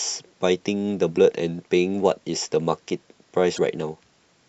biting the bullet and paying what is the market price right now